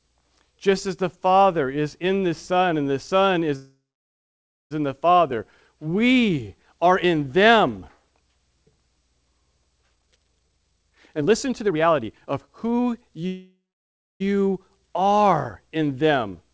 Just as the Father is in the Son and the Son is in the Father, we are in them. and listen to the reality of who you are in them.